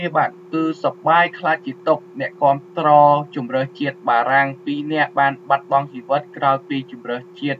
ាបាទគឺសបាយខ្លាចជាຕົកអ្នកគ្រប់ត្រជំរើសជាតិបារាំង2នាក់បានបាត់បង់ជីវិតក្រោយពីជំរើសជាតិ